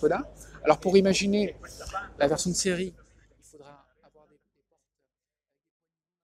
Skoda. Alors pour imaginer la version de série, il faudra avoir des, des portes avec des poignées non